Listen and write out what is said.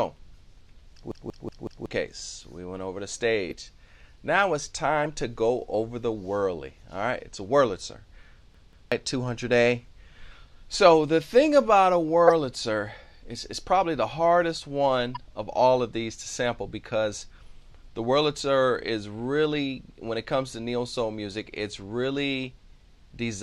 we went over the suitcase, we went over the stage. Now it's time to go over the whirly. All right, it's a Wurlitzer. All right, 200A. So the thing about a Wurlitzer is it's probably the hardest one of all of these to sample because the Wurlitzer is really, when it comes to neo soul music, it's really